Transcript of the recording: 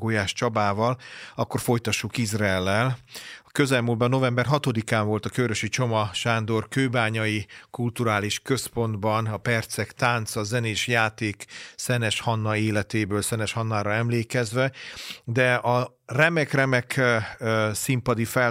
Gulyás Csabával, akkor folytassuk Izrael-el. Közelmúltban november 6-án volt a Körösi Csoma Sándor Kőbányai Kulturális Központban a Percek Tánca, Zenés Játék Szenes Hanna életéből, Szenes Hannára emlékezve, de a, remek-remek színpadi